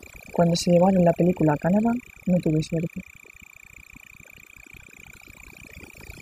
Cuando se llevaron la película a Canadá, no tuve suerte.